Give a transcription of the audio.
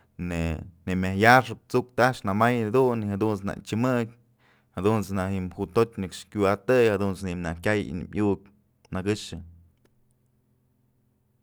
nëmëjyaxëp tsu'uktë a'ax namay dun y jadunt's nak chëmëk, jadunt's nak ji'ib jutotyë nëkx kuwa'atëy jadunt's nak dun ji'im kyay ji'im iukë nëkëxë.